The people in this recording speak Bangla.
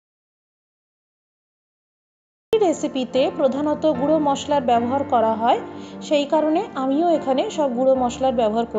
রেসিপিতে প্রধানত গুঁড়ো মশলার ব্যবহার করা হয় সেই কারণে আমিও এখানে সব গুঁড়ো মশলার ব্যবহার